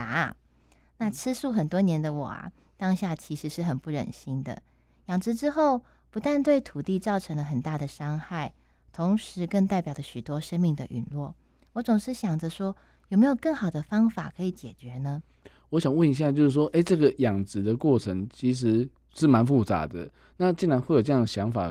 蛤。那吃素很多年的我啊，当下其实是很不忍心的。养殖之后，不但对土地造成了很大的伤害，同时更代表着许多生命的陨落。我总是想着说，有没有更好的方法可以解决呢？我想问一下，就是说，哎，这个养殖的过程其实。是蛮复杂的。那既然会有这样的想法，